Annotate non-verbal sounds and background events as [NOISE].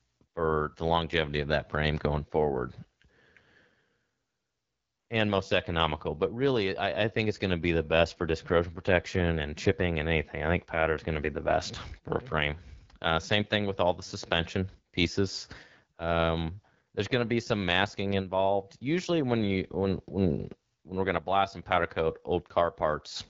for the longevity of that frame going forward and most economical. But really, I, I think it's going to be the best for disc corrosion protection and chipping and anything. I think powder is going to be the best [LAUGHS] for a frame. Uh, same thing with all the suspension pieces. Um, there's going to be some masking involved. Usually, when you when when when we're going to blast and powder coat old car parts,